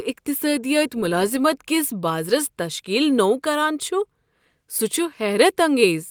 اقتصادِیات ملازمت کس بازرس تشکیل نوٚو کران چھُ سہُ چھُ حیرت انگیز۔